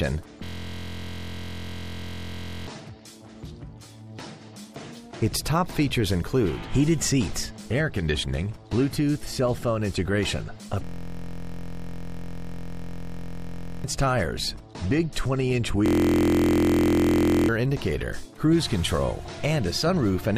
V6. Its top features include heated seats, air conditioning, Bluetooth cell phone integration, a tires, big 20-inch indicator, cruise control, and a sunroof